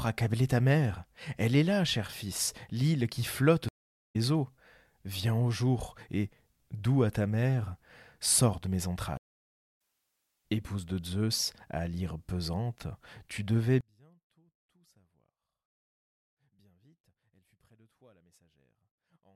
accabler ta mère Elle est là, cher fils, l'île qui flotte les eaux. Viens au jour et, doux à ta mère, sors de mes entrailles. Épouse de Zeus, à l'ire pesante, tu devais bientôt tout savoir. Bien vite, elle fut près de toi, la messagère.